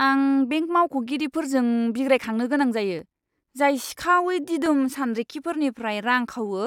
आं बेंक मावख'गिरिफोरजों बिग्रायखांनो गोनां जायो, जाय सिखावै दिदोम सानरिखिफोरनिफ्राय रां खावो!